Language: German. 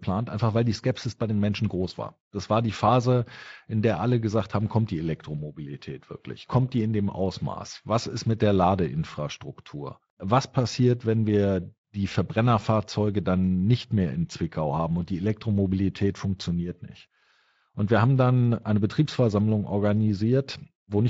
geplant, einfach weil die Skepsis bei den Menschen groß war. Das war die Phase, in der alle gesagt haben, kommt die Elektromobilität wirklich? Kommt die in dem Ausmaß? Was ist mit der Ladeinfrastruktur? Was passiert, wenn wir die Verbrennerfahrzeuge dann nicht mehr in Zwickau haben und die Elektromobilität funktioniert nicht? Und wir haben dann eine Betriebsversammlung organisiert, wo nicht